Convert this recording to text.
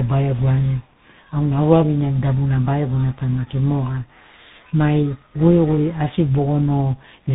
baregoani auna auraviniani gabuna baregona ta maki moga. Mai guriguri asi bogono